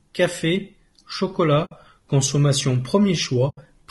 café, chocolat, consommation premier choix,